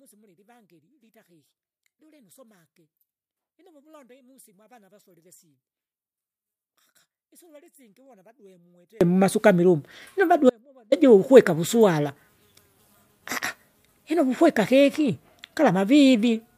musimu mula ilivangiri litakeki, lyulino usomake, lino uvuvulonda imusimu avana vasolile simu, isuluvairi isingi uvon vadwemue iti mmasukamili umu, lino vadwemue maju ukwika vuswala lino wuhwika keki, kala mavivi,